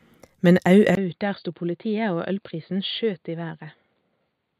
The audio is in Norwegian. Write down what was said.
Men au, au, der sto politiet, og ølprisen skjøt i været.